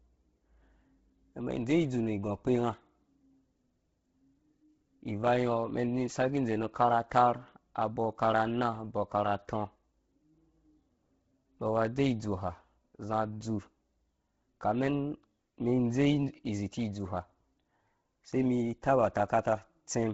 mɛn ba idze idzu ni dɔkpe nga ivangyɔ amɛn ni saki dze nu karha ataar abɔɔ karha anaa abɔɔ karha atɔ mbɔ ba dze idzuha zi dzu kame mi dze ziti idzuha sei mi tabata kata utsɛm